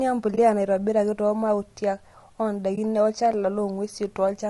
empuliya naitobiraki toomautik oondaikin olchala loong'wesin tolchampai;